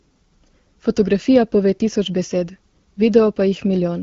Fotografija pove tisoč besed, video pa jih milijon.